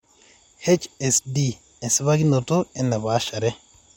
HSD-esipakinoto enepaashare